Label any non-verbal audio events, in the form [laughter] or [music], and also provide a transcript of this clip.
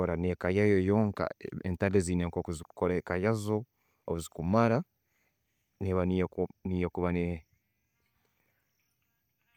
kora eka yayo yonka, entale ziyina nka zikukora eka yaazo obuzikumara. [hesitation]